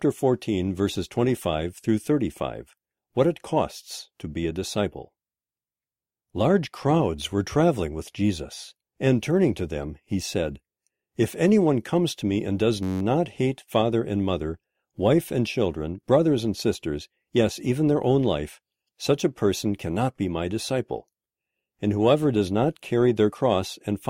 14 verses 25 through 35. What it costs to be a disciple. Large crowds were traveling with Jesus, and turning to them, he said, If anyone comes to me and does not hate father and mother, wife and children, brothers and sisters, yes, even their own life, such a person cannot be my disciple. And whoever does not carry their cross and